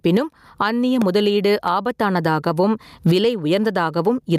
இருப்பினும் அந்நிய முதலீடு ஆபத்தானதாகவும், விலை உயர்ந்ததாகவும்